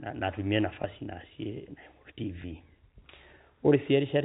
natumie nafasi naasie naing'or tiivi. Ore sii erishata